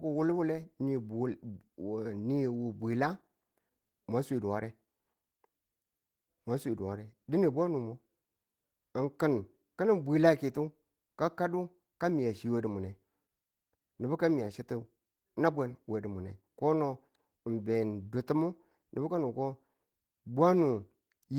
ki wuluwule ni bwu wu niye wu bwila mwa swedu ware mwa swedu ware di̱ne konomo ng ki̱n kini bwilakintu kakadu ka miya chi we dimune nubu ki miya chi to na bwe wedu mune ko no ng be ng du ti̱ming nubu kano ko bwanu